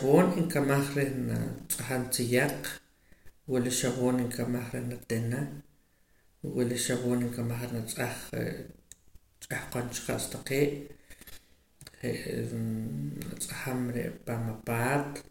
xab'oon nkamaj reh naa tz'ajam tziyaq wula xab'oon nkamaj reh natina wula xab'oon nkamaj ar natz'aj ch'ahqon cha qa's taqee' natz'ajam ree' paam apaat